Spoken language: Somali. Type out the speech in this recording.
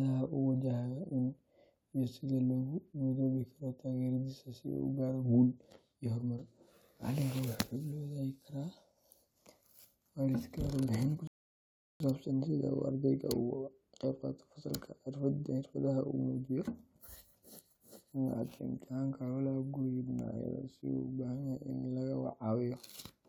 uu wajahayo, iyo sida loogu midoobi karo taageeradiisa si uu u gaaro guul iyo horumar. Macalinka wuxuu la wadaagi karaa waalidka warbixin ku saabsan sida uu ardaygu uga qeybqaato fasalka, xirfadaha uu muujiyo, dhibcaha imtixaannada, hawlaha guri, iyo dhinacyada uu u baahan yahay in laga caawiyo.